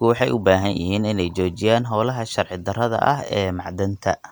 waxay u baahan yihiin inay joojiyaan hawlaha sharci darrada ah ee macdanta.